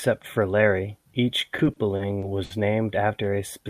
Except for Larry, each Koopaling was named after a